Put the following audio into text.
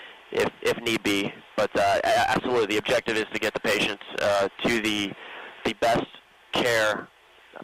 if, if need be. But uh, absolutely, the objective is to get the patients uh, to the, the best care